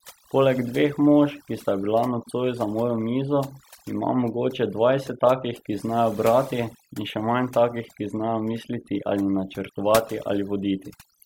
Poleg dveh mož, ki sta bila nocoj za mojo mizo, imam mogoče dvajset takih, ki znajo brati, in še manj takih, ki znajo misliti ali načrtovati ali voditi.